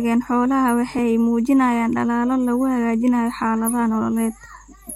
sheegeen xoolahooda waxa ay muujinayaan dadaallo lagu hagaajinayo xaaladda nololeed.